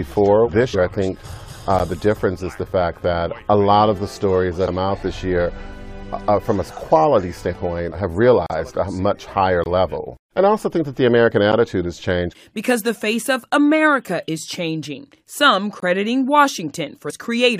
before. This year, I think uh, the difference is the fact that a lot of the stories that come out this year, uh, from a quality standpoint, have realized a much higher level. And I also think that the American attitude has changed. Because the face of America is changing, some crediting Washington for this creative